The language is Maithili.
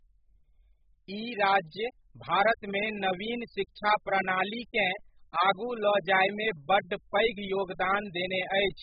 ई राज्य भारतमे नवीन शिक्षा प्रणालीकेँ आगु लऽ जायमे बड्ड पैघ योगदान देने अछि।